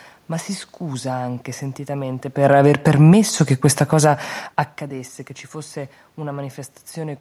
ma si scusa anche sentitamente per aver permesso che questa cosa accadesse, che ci fosse una manifestazione